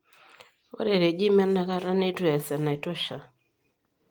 Ore regime etanakata neitu eeas enaitosha.